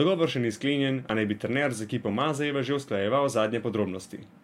dogovor še ni sklenjen, a naj bi trener z ekipo Mazejeve že usklajeval zadnje podrobnosti.